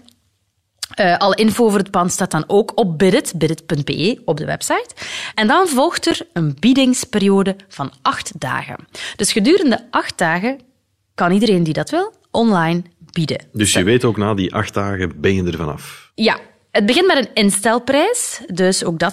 Uh, alle info over het pand staat dan ook op Bidit, e, op de website. En dan volgt er een biedingsperiode van acht dagen. Dus gedurende acht dagen kan iedereen die dat wil online bieden. Dus je weet ook na die acht dagen ben je er vanaf? Ja. Het begint met een instelprijs, dus ook dat